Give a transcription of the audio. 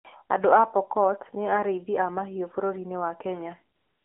Andũ a Pokot nĩ arĩithi a mahiũ bũrũri-inĩ wa Kenya.